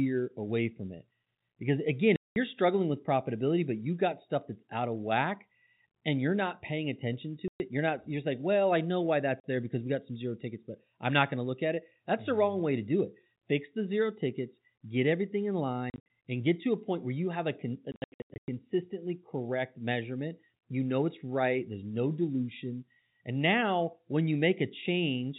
away from it. Because again, you're struggling with profitability, but you got stuff that's out of whack and you're not paying attention to it, you're not, you're just like, well, I know why that's there because we got some zero tickets, but I'm not going to look at it. That's mm-hmm. the wrong mm-hmm. way to do it. Fix the zero tickets, get everything in line and get to a point where you have a con- like a, a consistently correct measurement. You know it's right. There's no dilution. And now when you make a change